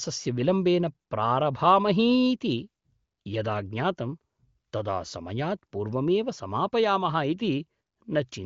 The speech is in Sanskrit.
विलम्बेन प्रारभामहीति यदा ज्ञातं, तदा समयात् पूर्वमेव समापयामः इति न